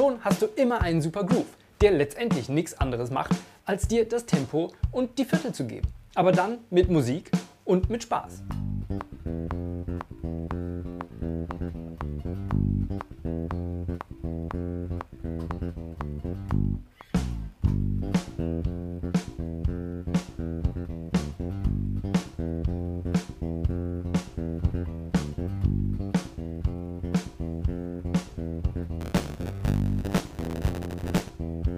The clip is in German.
schon hast du immer einen super Groove, der letztendlich nichts anderes macht, als dir das Tempo und die Viertel zu geben. Aber dann mit Musik und mit Spaß.